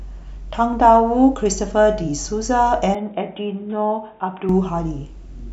Tang DA Wu Christopher De Souza and Eddino Abdul Hadi